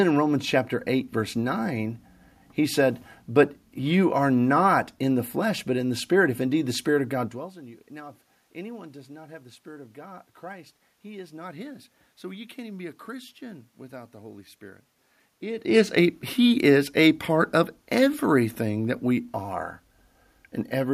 then in Romans chapter 8, verse 9, he said, But you are not in the flesh but in the spirit if indeed the spirit of god dwells in you now if anyone does not have the spirit of god christ he is not his so you can't even be a christian without the holy spirit it is a he is a part of everything that we are and